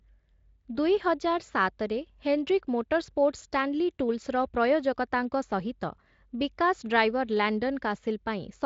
ଦୁଇହଜାର ସାତରେ, Hendrick Motorsports Stanley ଟୁଲ୍ସର ପ୍ରୟୋଜକତାଙ୍କ ସହିତ ବିକାଶ ଡ୍ରାଇଭର ଲାଣ୍ଡନ୍ କାସିଲ୍ ପାଇଁ